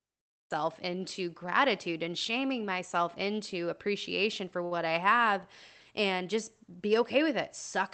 myself into gratitude and shaming myself into appreciation for what I have and just be okay with it. Suck